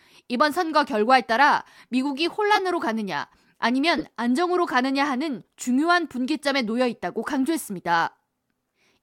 이번 선거 결과에 따라 미국이 혼란으로 가느냐 아니면 안정으로 가느냐 하는 중요한 분기점에 놓여 있다고 강조했습니다.